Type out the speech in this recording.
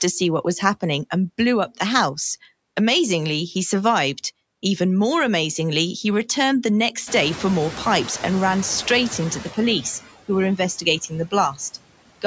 to see what was happening and blew up the house. Amazingly, he survived. Even more amazingly, he returned the next day for more pipes and ran straight into the police, who were investigating the blast.